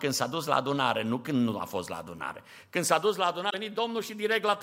când s-a dus la adunare, nu când nu a fost la adunare. Când s-a dus la adunare, venit Domnul și direct la